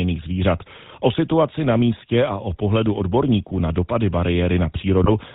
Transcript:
zvířat. O situaci na místě a o pohledu odborníků na dopady bariéry na přírodu,